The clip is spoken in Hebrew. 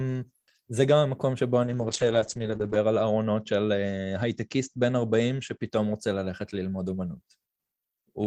גם זה גם המקום שבו אני מרשה לעצמי לדבר על ארונות של אה, הייטקיסט בן 40 שפתאום רוצה ללכת ללמוד אומנות.